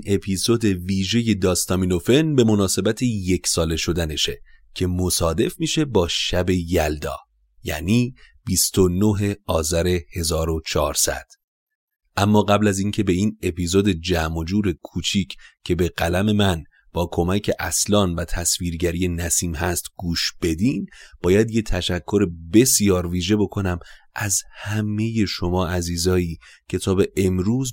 اپیزود ویژه داستامینوفن به مناسبت یک ساله شدنشه که مصادف میشه با شب یلدا یعنی 29 آذر 1400 اما قبل از اینکه به این اپیزود جمع و جور کوچیک که به قلم من با کمک اصلان و تصویرگری نسیم هست گوش بدین باید یه تشکر بسیار ویژه بکنم از همه شما عزیزایی که تا به امروز